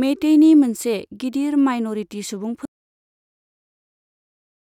मेइतेइनि मोनसे गिदिर मायन'रिटि सुबुंफोरा